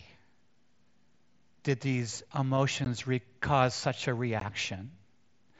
did these emotions re- cause such a reaction?